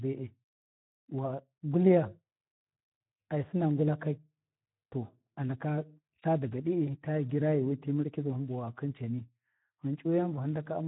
be’e, wa nguliya, ai Sina ngulakai. To a ndaka ltha daga di’i ta gira yuuwi ti murkiʒihyin bu wa khin cani. Hyin c’u yani bu hin ndaka